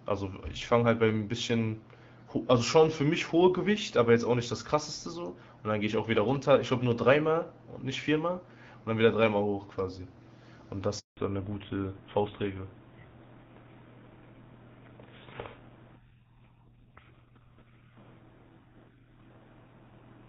Also ich fange halt beim bisschen, also schon für mich hohe Gewicht, aber jetzt auch nicht das krasseste so. Und dann gehe ich auch wieder runter. Ich glaube nur dreimal und nicht viermal. Und dann wieder dreimal hoch quasi. Und das dann eine gute Faustregel.